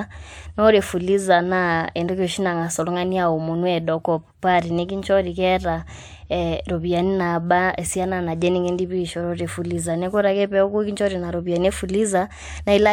na ore fuliza na entoki osho nangas oltungani aomonu eton eado enkop, paa tenikinchori keeta e iropiani naba esiana naje nikindimi aisho tefuliza niaku ore ake piaku enkinchore nena ropiani e fuliza na ilo